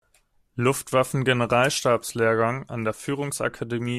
Luftwaffen-Generalstabslehrgang an der Führungsakademie